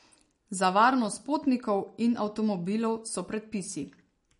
Za varnost potnikov in avtomobilov so predpisi!